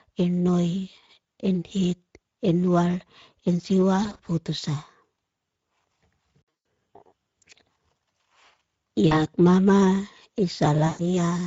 Ennoi, enhit, enwal, ensiwa, futusa. yakmama esalania